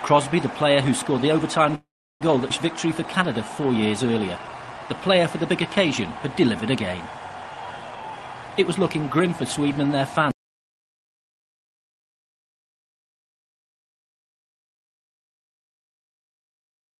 Crosby, the player who scored the overtime goal that clinched victory for Canada four years earlier, the player for the big occasion had delivered again. It was looking grim for Sweden and their fans.